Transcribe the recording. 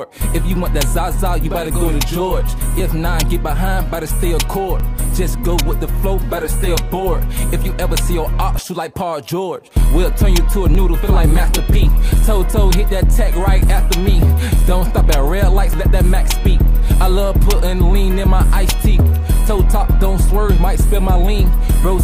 If you want that Zaza, you better go to George. If not, get behind, better stay a court. Just go with the flow, better stay aboard. If you ever see your ox shoot like Paul George, we'll turn you to a noodle, feel like Master P. toe hit that tech right after me. Don't stop at red lights, let that Mac speak. I love putting lean in my iced tea. Toe top, don't swerve, might spill my lean. Bro